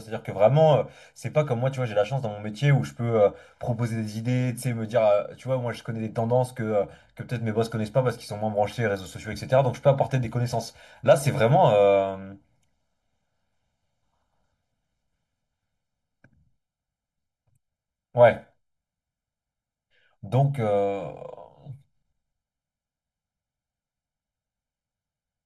C'est-à-dire que vraiment, euh, c'est pas comme moi, tu vois, j'ai la chance dans mon métier où je peux euh, proposer des idées, tu sais, me dire, euh, tu vois, moi, je connais des tendances que, euh, que peut-être mes boss connaissent pas parce qu'ils sont moins branchés réseaux sociaux, etc. Donc, je peux apporter des connaissances. Là, c'est vraiment. euh, ouais. Donc, euh,